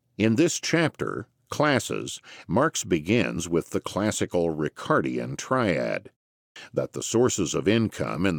In this chapter, Classes, Marx begins with the classical Ricardian triad that the sources of income in